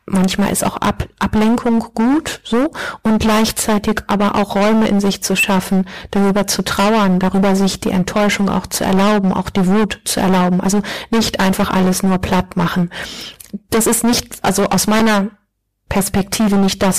manchmal ist auch Ab Ablenkung gut, so und gleichzeitig aber auch Räume in sich zu schaffen, darüber zu trauern, darüber sich die Enttäuschung auch zu erlauben, auch die Wut zu erlauben. Also nicht einfach alles nur platt machen. Das ist nicht, also aus meiner Perspektive nicht das,